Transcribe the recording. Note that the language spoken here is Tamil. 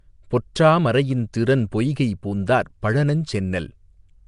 பொற்றா மரையிந் திரன்பொய்கை பூந்தார் பழனஞ்செந்நெல்